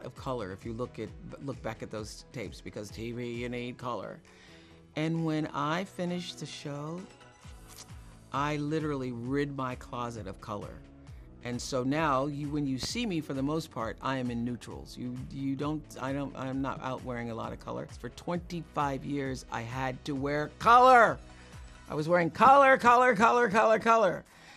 of color if you look at look back at those tapes because TV you need color. And when I finished the show, I literally rid my closet of color. And so now you when you see me for the most part, I am in neutrals. You you don't I don't I'm not out wearing a lot of color. For 25 years I had to wear color. I was wearing color, color, color, color, color.